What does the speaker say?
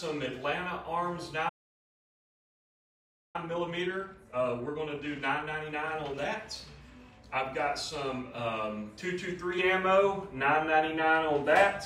some Atlanta Arms 9 millimeter uh, we're going to do $9.99 on that. I've got some um, 223 ammo, 9.99 on that.